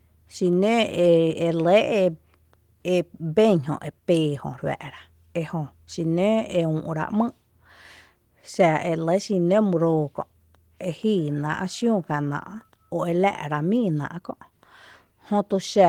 xi nǿǿ ere lɇ e e bén jö e pee jö re juⱥⱥ’ra ejö xi nǿǿ e úu’ ráa’ ´mýy’ xa ere lɇ nǿǿ myroo kö’ e jíináa’ xiüü kiénáa’ o l ⱥⱥ’ rá’ míináa’ kö’, jötu xa